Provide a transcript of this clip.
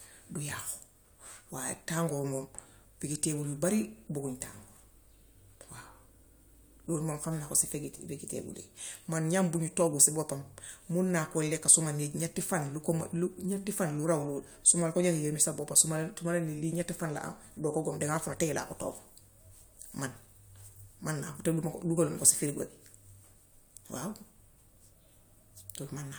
du yàqu waaye tàngoor moom piritéem yu bare bugguñ tàngoor, waaw. Loolu moom xam naa ko si. Man ñam bu ñu toggu si boppam, mun naa koo lekka suma néeg ñetti fan lu ko mat lu lu neenti fan lu raw loolu. Su ma la ko joxee yaw mii sa boppa su ma na lee lii ñetti fan la am doo ko gom daŋay foog tay laa ko toggu. Man, man naa ko te duma ko dugaluma ko ci firigo bi. Waaw. Loolu man naa